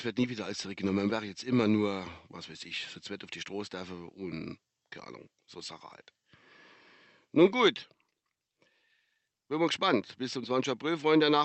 wird nie wieder alles zurückgenommen. Man wäre jetzt immer nur, was weiß ich, so zweit auf die Stroß und, keine Ahnung, so Sache halt. Nun gut. Bin mal gespannt. Bis zum 20. April, vor in der Nacht.